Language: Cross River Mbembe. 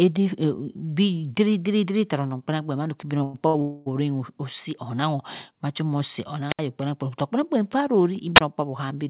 ede bi diri diri tarah onong kpienangkpien mando igbmogk abi oreng osi onangho macho omo si onang ayo kpienangkpien, ottoh kpienangkpien kpa ro ri igbmogkpabi oham bi